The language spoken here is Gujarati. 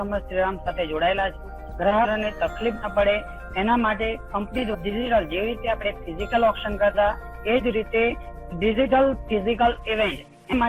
કસ્ટમર શ્રીરામ સાથે જોડાયેલા છે ગ્રાહક મિત્રને તકલીફ ના પડે એના માટે કંપની ડિજિટલ જેવી રીતે આપણે ફિઝિકલ ઓપ્શન કરતા હતા એ જ રીતે ડિજિટલ ફિઝિકલ ઇવેન્ટ